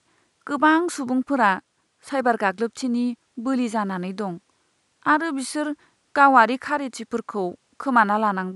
गोबां सुबुंफोरा साइबार गाग्लोबथिनि बोलि जानानै दं आरो बिसोर गावारि खारिथिफोरखौ खोमाना लानांबाय।